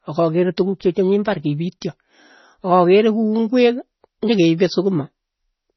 ak akeere tukuk chuuk che mi imbar kipitya. akeere ku ing'wek, nyekeipe sukuma,